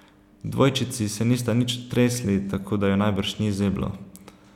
Dvojčici se nista nič tresli, tako da ju najbrž ni zeblo.